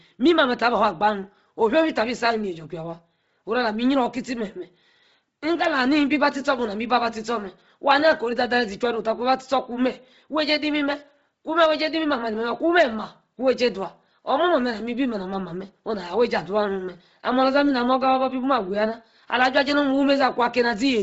mimeh ameh tar ba afuu agbah. himm. ofio-fie ta bi-isi ahimm neji okwía-fua. oro-alami yio-ki-tie meh. ni-kala ahani. mbi ba tie stor meh. oh na-mí ebi abah ati stor meh. waa ní ako-ori ȝee ada-rey ni-ichui adwi. tah. ku. ba tie stor. kume. wey-jie de-imimeh. kume. wey jie de. imimeh amah ali-meh. kume. maa. ku-wey jie dua. omor-maa ameh. ala mi bi meh na-ma. amaa meh. oh-na wey jie aduu ahem aguyaa na. aja jie nomu-mu. na wimeȝi akwa. keni aȝi